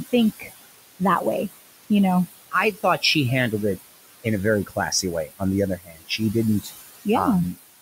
think that way, you know? I thought she handled it in a very classy way. On the other hand, she didn't yeah. um,